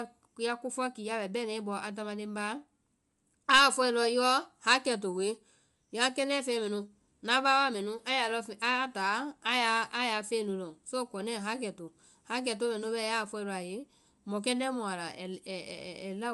ya kofɔ kiiɛ bɛ bɛna i bɔ adama leŋ báa, aa fɔe lɔ yɔɔ hakɛto woe, ya kɛndɛ́ feŋɛ mɛ nu, na báwaa mɛ nu a ya lɔŋ fe- a táa aa ya feŋɛ nu lɔŋ so kɔnɛɛ hakɛto. Hakɛto mɛ nu bɛɛ ya a fɔe a ye, mɔkɛndɛ́ mu a la, ɛɛ ɛɛ lao